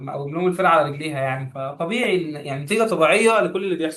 مقوم لهم الفرقه على رجليها يعني فطبيعي إن- يعني نتيجه طبيعية لكل اللي بيحصل